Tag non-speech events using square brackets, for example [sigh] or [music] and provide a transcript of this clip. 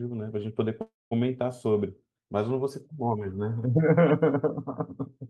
né, para a gente poder comentar sobre. Mas eu não vou citar nomes, né? [laughs]